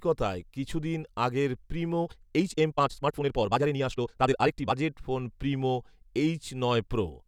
কিছুদিন আগের Primo HM পাঁচ স্মার্টফোনের পর বাজারে নিয়ে আসল তাদের আরেকটি বাজেট ফোন প্রিমো এইচ নয় প্রো